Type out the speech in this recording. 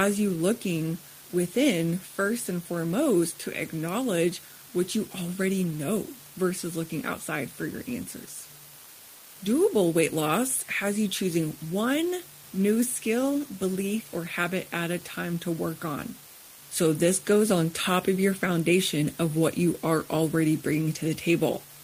has you looking within first and foremost to acknowledge what you already know versus looking outside for your answers. Doable weight loss has you choosing one new skill, belief, or habit at a time to work on. So this goes on top of your foundation of what you are already bringing to the table.